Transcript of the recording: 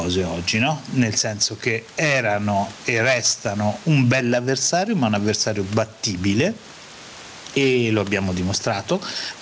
cose oggi, no? Nel senso che erano e restano un bel avversario, ma un avversario battibile e lo abbiamo dimostrato,